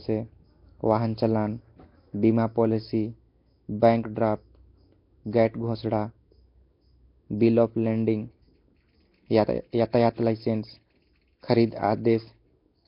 जैसे वाहन चलान बीमा पॉलिसी बैंक ड्राफ्ट गेट। घोषणा बिलोप्लैंडिंग यातायात लाइसेंस परीक्षण